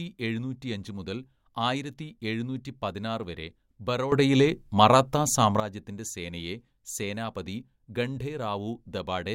എഴുന്നൂറ്റിയഞ്ച് മുതല്‍ ആയിരത്തി എഴുന്നൂറ്റി പതിനാറ്‌ വരെ, ബറോഡയിലെ മറാത്ത സാമ്രാജ്യത്തിന്റെ സേനയെ സേനാപതി ഖണ്ഡേറാവു ദബാഡെ